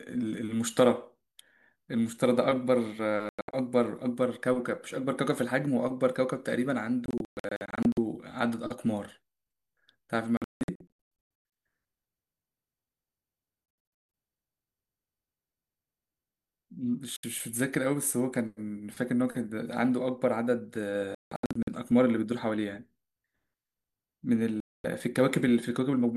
ال- المشتري المشتري ده أكبر أكبر أكبر كوكب مش أكبر كوكب في الحجم وأكبر كوكب تقريبا عنده عنده عدد أقمار تعرف المعلومة دي؟ مش مش متذكر قوي بس هو كان فاكر ان هو كان عنده اكبر عدد آه، عدد من الاقمار اللي بتدور حواليه يعني من ال... في الكواكب ال... في الكواكب المجم...